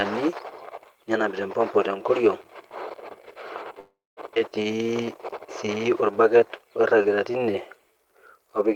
lchaani nenamipita epopoo te nkooriong'. Netii sii lbukeet loirang'aa tenie opikii